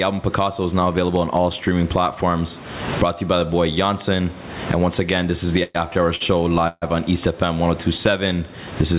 album Picasso is now available on all streaming platforms. Brought to you by the boy Janssen. And once again, this is the After Hour Show live on East FM 1027. This is